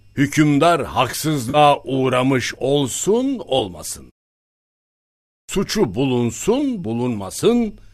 hükümdar haksızlığa uğramış olsun olmasın. Suçu bulunsun bulunmasın